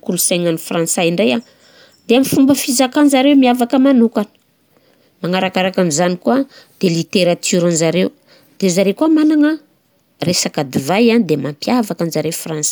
kolonsaignan'ny Fransay ndray an de fomba fizakanjare miavaka manokana; manarakaraka an'zany koà, de literatioranjareo, de zareo koà managna resaka divay an, de mampiavaka anjare Fransay